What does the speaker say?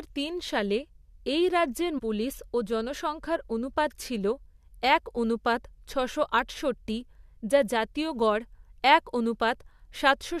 তিন সালে, এই রাজ্যের পুলিশ ও জনসংখ্যার অনুপাত ছিল, এক অনুপাত ছশো আটষট্টি, যা জাতীয় গড়, এক অনুপাত সাতশো